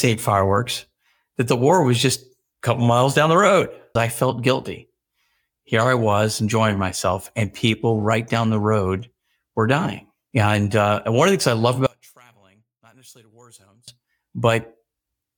seeing fireworks, that the war was just a couple miles down the road. I felt guilty. Here I was enjoying myself, and people right down the road were dying. And, uh, and one of the things I love about traveling, not necessarily to war zones, but